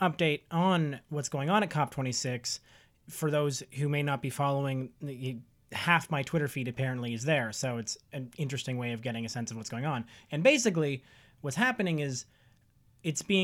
update on what's going on at COP 26 for those who may not be following. Half my Twitter feed apparently is there, so it's an interesting way of getting a sense of what's going on. And basically, what's happening is it's being